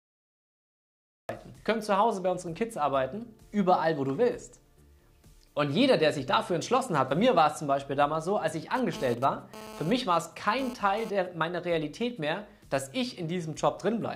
arbeiten, arbeiten, wir können zu Hause bei unseren Kids arbeiten, überall, wo du willst. Und jeder, der sich dafür entschlossen hat, bei mir war es zum Beispiel damals so, als ich angestellt war, für mich war es kein Teil der, meiner Realität mehr, dass ich in diesem Job drin bleibe.